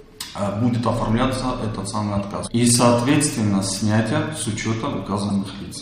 э, будет оформляться этот самый отказ. И, соответственно, снятие с учета указанных лиц.